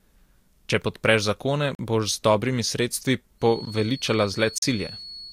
Če podpreš zakone, boš z dobrimi sredstvi poveličala zle cilje.